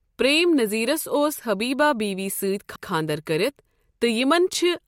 پریم نذیرَس اوس حبیبہ بیوی یہِ سۭتۍ خانٛدَر کٔرِتھ تہٕ یِمَن چھِ